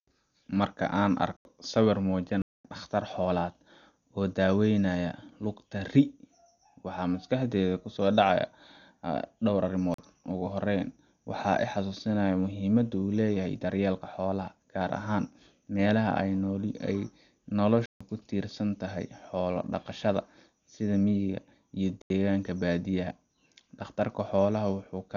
Markan an argo siwir mujiryoh taqarar hoolad, oo dawaynayo lugta rii waxaa maskaxdayda ku sodacaaya door arimood ogu horan, waxaa ii xasusanayah muhiimada u layahay daryalka hoolaha, gar ahan mal haa aya nolosha ku tirsantahay, hoola daqasha sidee meyka iyo danganka badiyaha, taqtarka hoola ah wuxuu